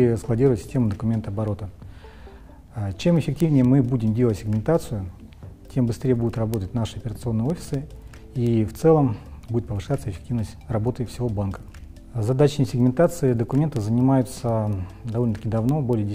складировать систему документооборота. оборота. А, чем эффективнее мы будем делать сегментацию, тем быстрее будут работать наши операционные офисы, и в целом будет повышаться эффективность работы всего банка. Задачей сегментации документов занимаются довольно-таки давно, более